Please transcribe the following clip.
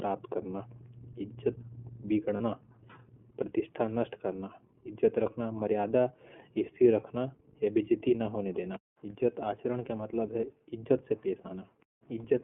प्राप्त करना। इज़्ज़त बिगाड़ना प्रतिष्ठा नष्ट करना। इज़्ज़त रखना मर्यादा स्थिर रखना।